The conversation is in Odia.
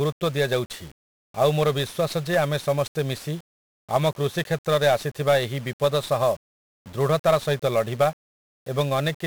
ଗୁରୁତ୍ୱ ଦିଆଯାଉଛି, ଆଉ ମୋର ବିଶ୍ୱାସ ଯେ ଆମେ ସମସ୍ତେ ମିଶି ଆମ କୃଷିକ୍ଷେତ୍ରରେ ଆସିଥିବା ଏହି ବିପଦ ସହ ଦୃଢ଼ତାର ସହିତ ଲଢ଼ିବା ଏବଂ ଅନେକ